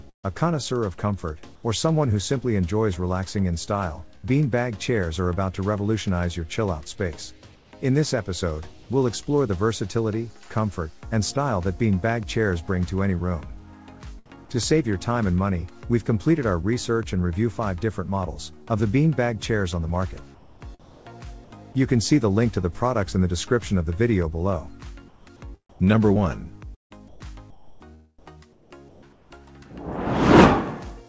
a connoisseur of comfort, or someone who simply enjoys relaxing in style, beanbag chairs are about to revolutionize your chill-out space. In this episode, we'll explore the versatility, comfort, and style that beanbag chairs bring to any room. To save your time and money, we've completed our research and review five different models of the beanbag chairs on the market. You can see the link to the products in the description of the video below. Number 1.